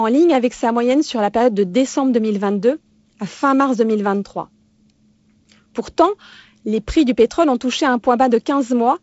en ligne avec sa moyenne sur la période de décembre 2022 à fin mars 2023. Pourtant, les prix du pétrole ont touché un point bas de 15 mois